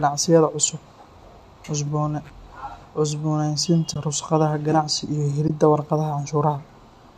ganacsiyada cusub, cusboonaysiinta ruqsadaha ganacsi, iyo helidda warqadaha canshuuraha.